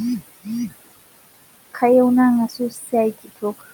Kayieu nang'asu siai kitok